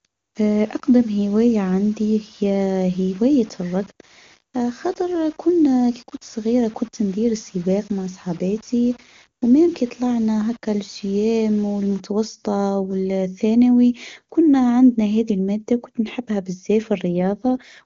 أقدم هوايه عندي هي: هوايه الركض. خاطر كنا كنت صغيره كنت ندير السباق مع صحاباتي ، وما يمكن طلعنا هكا لشيام ولمتوسطه ولثانوي. كنا عندنا هذي الماده وكنت نحبها بالزاف الرياظه ،